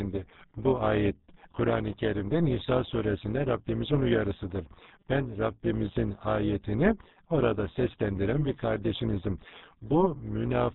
bu ayet Kur'an-ı Kerim'de Nisa suresinde Rabbimizin uyarısıdır. Ben Rabbimizin ayetini orada seslendiren bir kardeşinizim. Bu